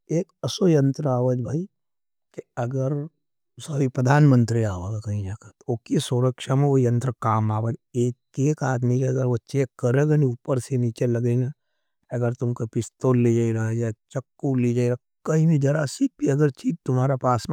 एक असो यंटर आवाज भाई कि अगर सवी पधान मंतरे आवाज कहीं जाकर तो की सोरक्षा में वो यंटर काम आवाज। एक एक आदमी जाकर वो चेक करेंगे नी उपर से नीचे लगेने, अगर तुमकर पिस्तोल ले जाए जाए जाए। चक्कूल ले जाए जाए जाए, कही